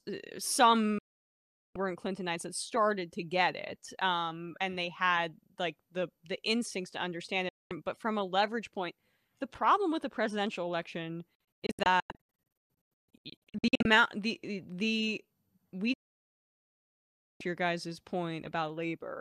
some weren't clintonites that started to get it um and they had like the the instincts to understand it from but from a leverage point the problem with the presidential election is that the amount the the we to your guys' point about labor